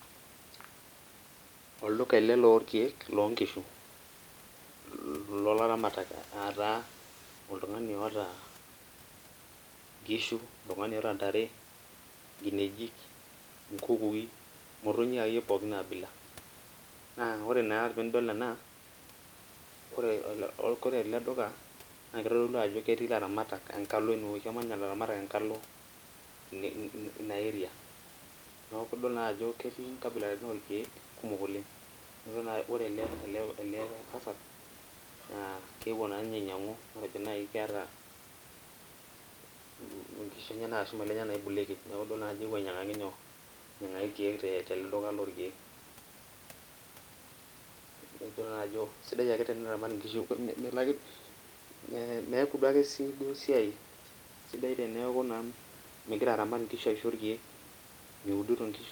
Olduka ele lorkeek lonkishu. Lolaramatak ataa oltung'ani oota nkishu, oltung'ani oota ntare, nkineji, inkukui imotonyik akeyie pookin abila. Na ore naa pidol ena, kore ele duka, na kitodolu ajo ketii laramatak enkalo inewoi, kemanya ilaramatak enkalo inewoi, ina area. Kitodolu naajo ketii nkabilaritin orkeek kumok oleng. Ore ele tasat naa keewuo naanye ainyang'u matejo nai keeta inkishu enyanak ashu mali enyanak naibulueki, neku idol najo eewuo ainyang'aki irkeek tolduka lorkeek. Idol najo sidai ake teniramat inkishu meku duo si duo esiai sidai teneeku naa migira aramat inkishu aisho irkeek, miudito nkishu